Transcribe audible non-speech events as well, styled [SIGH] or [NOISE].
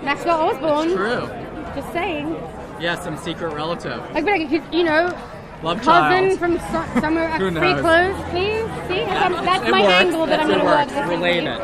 Maxwell Osborne. true. Just saying. Yes, yeah, some secret relative. Like, but, you know, Love cousin child. from so- summer [LAUGHS] Who free knows? clothes, please. See, that's, that's my works. angle that that's I'm going to work this Relate it.